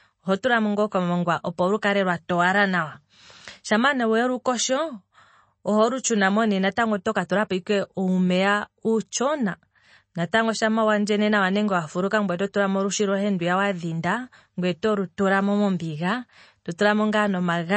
oho tulamo ngaa okamongwa opo lukale lwa towala nawa, shama ne welukosho, oholu tshunapo ne toka tulamo ike uumeya uutshona, natango shama gandjene nawa nenge gafuluka ngiya ngweye oto tulamo olushi lohe ndwiya wadhinda ngweye otolu tula mombiga, to tulamo ngaa nomagadhi,